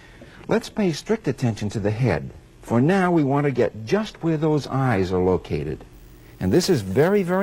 let's pay strict attention to the head. For now, we want to get just where those eyes are located. And this is very, very